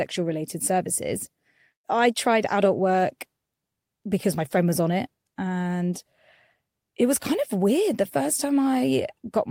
sexual related services. I tried adult work because my friend was on it. And it was kind of weird. The first time I got